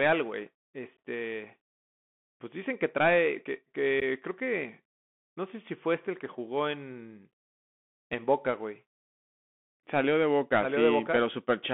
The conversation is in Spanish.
güey. Este. Pues dicen que trae. Que, creo que. No sé si fue este el que jugó en. En Boca, güey. Salió de Boca, sí. Boca? Pero super